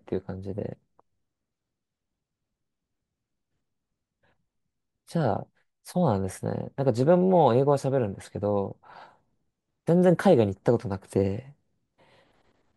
ていう感じで。じゃあ、そうなんですね。なんか自分も英語は喋るんですけど、全然海外に行ったことなくて、